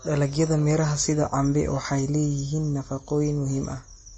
Dalagyada miraha sida cambe waxay leeyihiin nafaqooyin muhiim ah.